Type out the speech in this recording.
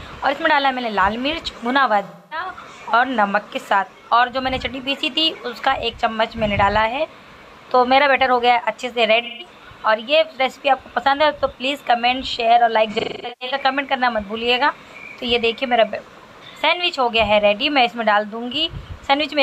और इसमें डाला मैंने लाल मिर्च भुना हुआ और नमक के साथ और जो मैंने चटनी पीसी थी उसका एक चम्मच मैंने डाला है तो मेरा बैटर हो गया अच्छे से रेडी और ये रेसिपी आपको पसंद है तो प्लीज़ कमेंट शेयर और लाइक ज़रूर करिएगा कमेंट करना मत भूलिएगा तो ये देखिए मेरा सैंडविच हो गया है रेडी मैं इसमें डाल दूँगी सैंडविच